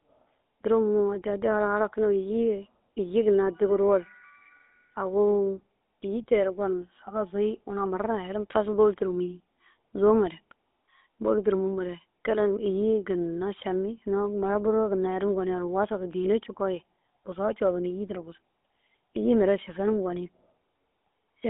duro mûyĩ addi addi halakinore îyiĩ îyi ginna addi guruwoore awu îyi te re gonum saga zuyĩ unu marara herim tasu bôli duro mûyĩ. Zuumare bôli duro mûmere kelenim îyi ginna šeŋi unu mura bôla ginna herim gonuwoore wasag dîhina cikoo ye busawu coo ye ginna îyiĩ duro busug. Îyiĩ mire sefenim goniĩ